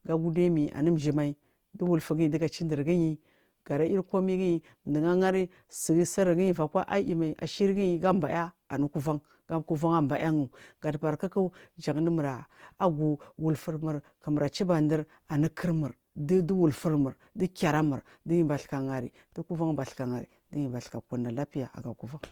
gagud mi anunjimai di wufugiyi diga chi dirgiyi gara irkomaigiyi duu agari sun siriginyi evakwa aima ashirgiyi ganbaya anukuvan jandu mura agu wulfur mul kin uraciban dir anukirmur dumulfurmur dukyaramur duyubasula hari dukuvan basula gari duyubasu kakunna labfaiya aga kullana.